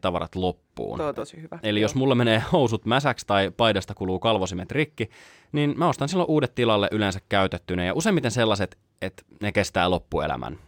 tavarat loppuun. Tuo on tosi hyvä. Eli Joo. jos mulle menee housut mäsäksi tai paidasta kuluu kalvosimet rikki, niin mä ostan silloin uudet tilalle yleensä käytettynä ja useimmiten sellaiset, että ne kestää loppuelämän.